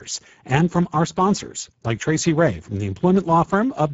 and from our sponsors, like Traci Ray from the employment law firm of